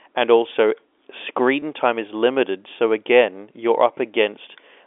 and also screen time is limited. So again, you're up against